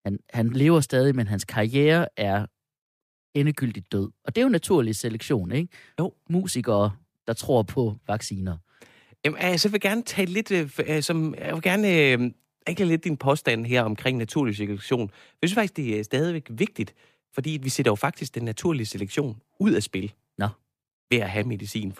han, han lever stadig, men hans karriere er endegyldigt død. Og det er jo naturlig selektion, ikke? Jo. Musikere, der tror på vacciner. Jamen, altså, jeg vil gerne tale lidt, øh, øh som, jeg vil gerne øh, ikke lidt din påstand her omkring naturlig selektion. Jeg synes faktisk, det er stadigvæk vigtigt, fordi vi sætter jo faktisk den naturlige selektion ud af spil. Nå. Ved at have medicin,